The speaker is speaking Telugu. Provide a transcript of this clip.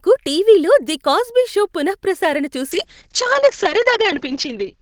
టీవీలో "ది కాస్బీ షో" పునఃప్రసారణ చూసి చాలా సరదాగా అనిపించింది.